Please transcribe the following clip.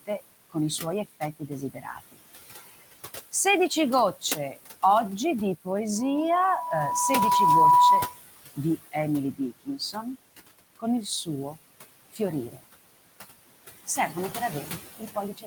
con i suoi effetti desiderati. 16 gocce oggi di poesia, eh, 16 gocce di Emily Dickinson con il suo fiorire. Servono per avere il pollice verde.